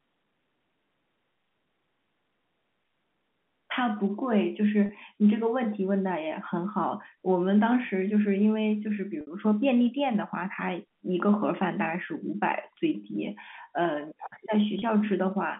它不贵，就是你这个问题问的也很好。我们当时就是因为就是比如说便利店的话，它一个盒饭大概是五百最低，呃，在学校吃的话，